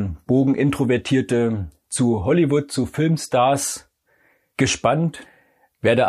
Bogen Introvertierte zu Hollywood, zu Filmstars gespannt. Wer da